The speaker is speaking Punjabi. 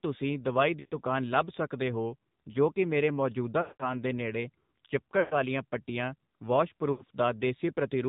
ਤੁਸੀਂ ਦਵਾਈ ਦੀ ਦੁਕਾਨ ਲੱਭ ਸਕਦੇ ਹੋ ਜੋ ਕਿ ਮੇਰੇ ਮੌਜੂਦਾ ਸਥਾਨ ਦੇ ਨੇੜੇ ਚਿਪਕਣ ਵਾਲੀਆਂ ਪੱਟੀਆਂ ਵਾਸ਼ਪਰੂਫ ਦਾ ਦੇਸੀ ਪ੍ਰਤੀਰੂਪ